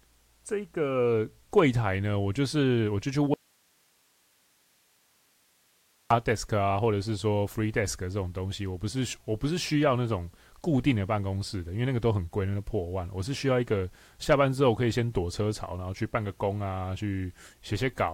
这个。柜台呢？我就是我就去问hard desk 啊，或者是说 free desk 这种东西？我不是我不是需要那种固定的办公室的，因为那个都很贵，那个破万。我是需要一个下班之后可以先躲车潮，然后去办个工啊，去写写稿